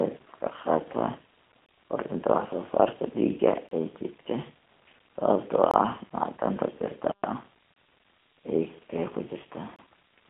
qaybqaataa kordhinta wax soo saarka dhiigga ee jidhka sababtoo ah macdanta birta ah ee ku jirta.